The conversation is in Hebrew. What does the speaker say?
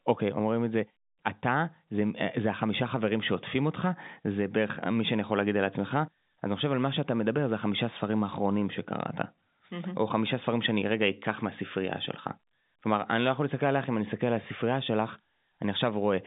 אוקיי, אומרים את זה, אתה, זה, זה החמישה חברים שעוטפים אותך, זה בערך מי שאני יכול להגיד על עצמך. אז אני חושב על מה שאתה מדבר, זה החמישה ספרים האחרונים שקראת. או חמישה ספרים שאני רגע אקח מהספרייה שלך. כלומר, אני לא יכול להסתכל עליך אם אני אסתכל על הספרייה שלך, אני עכשיו רואה